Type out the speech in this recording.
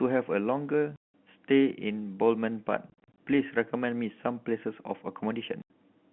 to have a longer stay in Belmopan please recommend me some places of accommodation